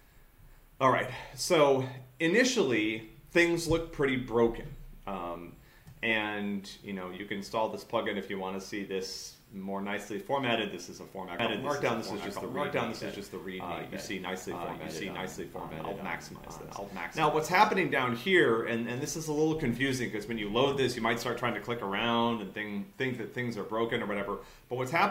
all right, so initially things look pretty broken. Um, and you know you can install this plugin if you want to see this more nicely formatted. This is a format called Markdown. This is just the README that uh, you see nicely formatted on, on, I'll maximize this. Now what's happening down here, and, and this is a little confusing because when you load this, you might start trying to click around and think, think that things are broken or whatever. But what's happening